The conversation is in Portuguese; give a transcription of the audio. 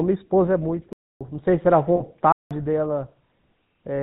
minha esposa é muito, não sei se era a vontade dela.